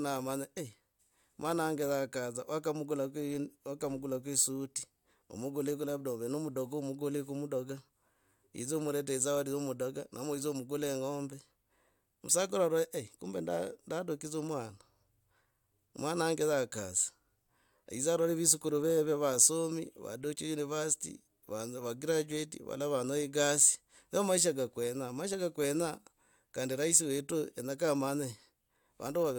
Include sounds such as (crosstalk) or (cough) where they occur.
namanya eei mwana wange zakadza, wakamgulako. wakamgulako (hesitation) suit, amuguuleko labda ove no mudoga amuguuleko mudoga yidzi omureteko (hesitation) zawadi ya mudoga nomba widze omugule eng'ombe. Musakuru arora eeh, kumbe nda, ndadukidza mwana. mwana hange za akasa. Yidzi aroro vetsukuru veve. Vasomi vaduahi university vanzi vagraduati valava vanyol egasi, ndio maisha ka kwenyaa. Maisha ka kwenyaa kandi rais wetu kenyakaa amanye vandu vave